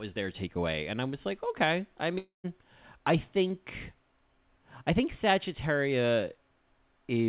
was their takeaway. And I was like, okay. I mean, I think, I think Sagittaria